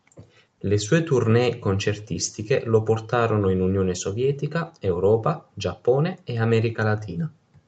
Le sue tournée concertistiche lo portarono in Unione Sovietica, Europa, Giappone e America Latina.